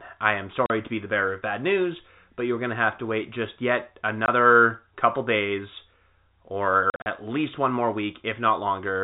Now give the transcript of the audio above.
I am sorry to be the bearer of bad news, but you're going to have to wait just yet another couple days or at least one more week, if not longer,